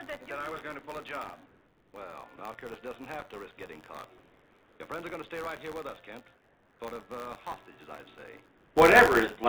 that you... Then I was going to pull a job. Well, now Curtis doesn't have to risk getting caught. Your friends are going to stay right here with us, Kent. Sort of uh, hostages, I'd say. Whatever his